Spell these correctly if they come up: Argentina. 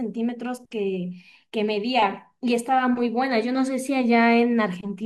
centímetros que, que medía y estaba muy buena. Yo no sé si allá en Argentina